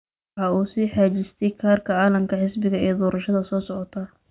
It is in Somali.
Waxa uu sii xajistay kaadhka calanka xisbiga ee doorashada soo socota